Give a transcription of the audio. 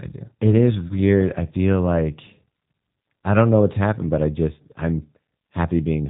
do? It is weird. I feel like I don't know what's happened, but I just I'm happy being